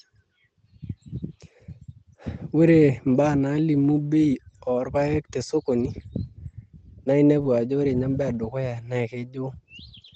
Ore imbaa naalimu bei orpaek tesokoni naa inepu ajo ore ninye enedukuya naa kaijo